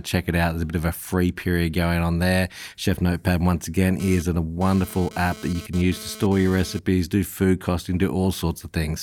check it out. There's a bit of a free period going on there. Chef Notepad once again is a wonderful app that you can use to store your recipes, do food costing, do all sorts of things.